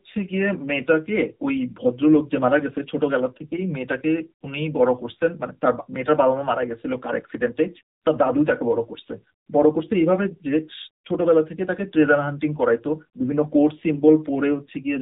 হচ্ছে গিয়ে মেয়েটাকে ওই ভদ্রলোক যে মারা গেছে ছোটবেলা থেকেই মেয়েটাকে উনিই বড় করছেন মানে তার বা- মেয়েটার বাবা মা মারা গেছিল কার অ্যাক্সিডেন্টে তার দাদু তাকে বড় করছে বড় করছে এইভাবে যে ছোটবেলা থেকে তাকে ট্রেজার হান্টিং করাইতো বিভিন্ন কোড সিম্বল পড়ে হচ্ছে গিয়ে